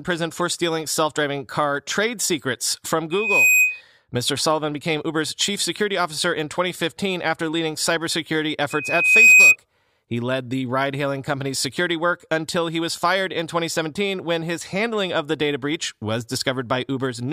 prison for stealing self driving car trade secrets from Google. Mr. Sullivan became Uber's chief security officer in 2015 after leading cybersecurity efforts at Facebook. He led the ride hailing company's security work until he was fired in 2017 when his handling of the data breach was discovered by Uber's